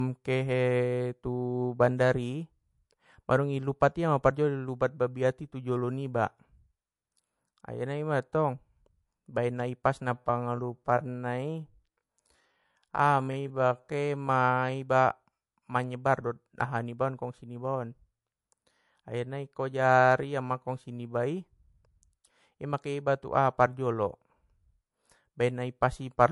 kehe tu bandar i, mandung ilumpat ia ma parjolo i lumpat babiat i parjolo tu jolo niba, akhirna i mantong ambaen ipasna pangalumpat nai, aha ma iba kehe ma iba manyebar dot aha ni ibaon kongsi ni ibaon, akhirna ikojar ia ma kongsi ni iba ima ke iba tu a parjolo, ambaen na ipas i